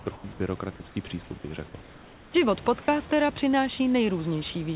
trochu byrokratický přístup, bych řekl. Život podcastera přináší nejrůznější